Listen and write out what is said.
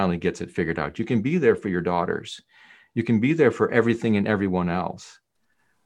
gets it figured out. You can be there for your daughters you can be there for everything and everyone else.